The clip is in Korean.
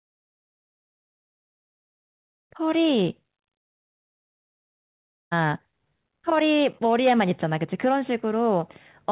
털이, 포유류잖아. 털이 머리에만 있잖아. 그치? 그런 식으로,